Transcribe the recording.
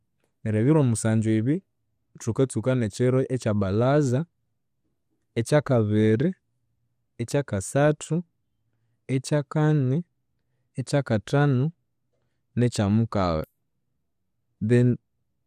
Neryo ebiro musanju ebi, thukatsuka nekyiro ekya kyabalaza, ekyakabiri, ekyakasathu, ekyakani ekyakathanu, nekyamukagha then